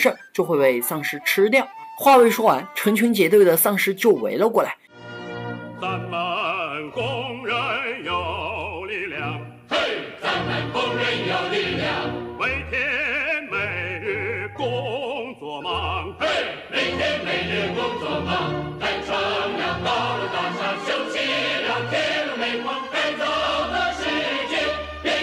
慎就会被丧尸吃掉。话未说完，成群结队的丧尸就围了过来。咱咱们们工工人人有有力力量，量，嘿，天。